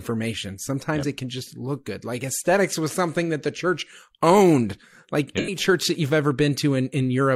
information. Sometimes yep. it can just look good. Like aesthetics was something that the church owned. Like yep. church that you've ever been to in, in Europe